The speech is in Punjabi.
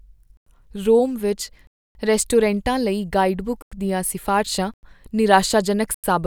ਰੋਮ ਵਿੱਚ ਰੈਸਟੋਰੈਂਟਾਂ ਲਈ ਗਾਈਡਬੁੱਕ ਦੀਆਂ ਸਿਫਾਰਸ਼ਾਂ ਨਿਰਾਸ਼ਾਜਨਕ ਸਾਬਤ